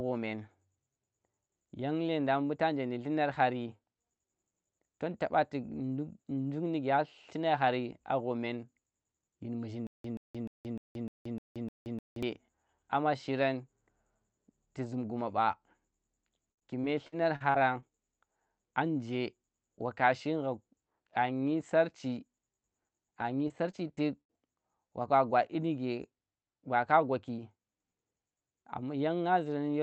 ghoo men yan legudan mbu ta nje nu llunar hari tom taɓa tuk nduk nuke llunar hari a ghoo men yin muzhindi dyinike amma shirang ku zum guma ɓa kime llunar hara anje waka shingha a nyi sarchi a nyi sarchi tuk wa ka gwa yin nike ba ka qwaki amma yang na zirang